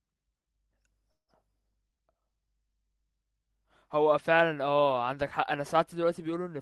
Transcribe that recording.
هو فعلًا آه، عندك حق. أنا ساعات دلوقتي بيقولوا إن